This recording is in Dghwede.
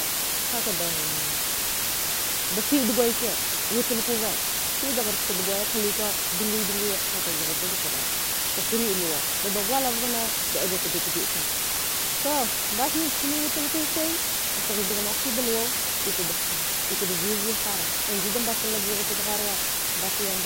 ka fida dugwaya ci wuci lukwuve ziga handuwa fidara aka dugwayaci klika da gwidagwi ka zadye da paha fte fita lawa, da hwalvane da diga kwide kwidi ka ha, mbasine nekene waje lukuwve a sihi dughwana da luwa iko da fata, inko da viyu viya hara, niji dambasa lga yuhwa ci dughwaru, mbasme